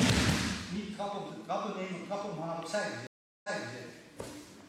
Niet trap om de trappen nemen, trap haar opzij zetten.